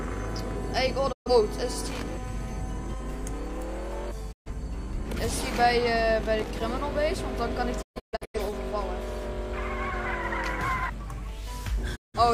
Hey, ik hoor de boot. Is die... Is die bij, eh, bij de criminal base? Want dan kan ik die gelijk even overvallen. Oh